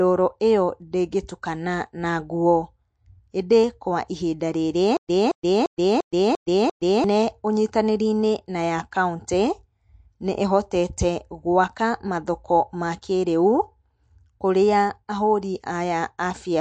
ndoro ĩyo ndĩngĩtukana na nguo. Ĩndĩ kwa ihinda rĩrĩ, nene ũnyitanĩri-inĩ na ya kauntĩ, nĩ ĩhotete gwaka mathoko ma kĩrĩu, kũrĩa ahũri aya a